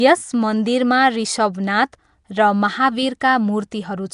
यस मन्दिरमा ऋषभनाथ र महावीरका मूर्तिहरू